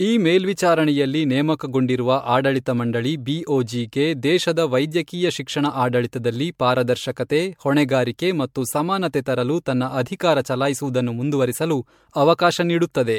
ಈ ಮೇಲ್ವಿಚಾರಣೆಯಲ್ಲಿ ನೇಮಕಗೊಂಡಿರುವ ಆಡಳಿತ ಮಂಡಳಿ ಬಿಓಜಿ ಗೆ ದೇಶದ ವೈದ್ಯಕೀಯ ಶಿಕ್ಷಣ ಆಡಳಿತದಲ್ಲಿ ಪಾರದರ್ಶಕತೆ, ಹೊಣೆಗಾರಿಕೆ ಮತ್ತು ಸಮಾನತೆ ತರಲು ತನ್ನ ಅಧಿಕಾರ ಚಲಾಯಿಸುವುದನ್ನು ಮುಂದುವರಿಸಲು ಅವಕಾಶ ನೀಡುತ್ತದೆ.